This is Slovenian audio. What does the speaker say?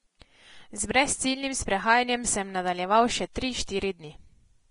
Z brezciljnim sprehajanjem sem nadaljeval še tri, štiri dni.